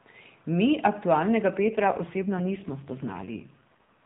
Mi aktualnega Petra osebno nismo spoznali.